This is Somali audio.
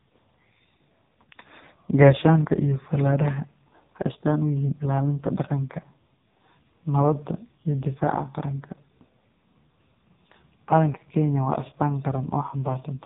gashanka iyo falaraha waxeey astaan uyihiin ilaalinta daqanka nabada iyo difaaca, dalka kenya